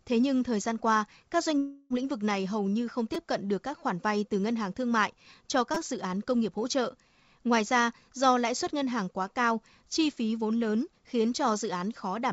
Thế nhưng thời gian qua, các doanh lĩnh vực này hầu như không tiếp cận được các khoản vay từ ngân hàng thương mại cho các dự án công nghiệp hỗ trợ. Ngoài ra, do lãi suất ngân hàng quá cao, chi phí vốn lớn khiến cho dự án khó đảm